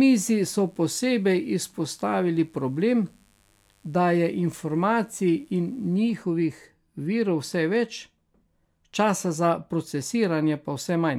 mizi so posebej izpostavili problem, da je informacij in njihovih virov vse več, časa za procesiranje pa vse manj.